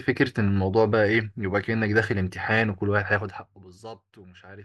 فكره ان الموضوع بقى ايه يبقى كانك داخل امتحان وكل واحد هياخد حقه بالظبط ومش عارف